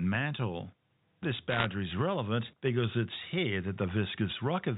mantle. This boundary is relevant because it's here that the viscous rock of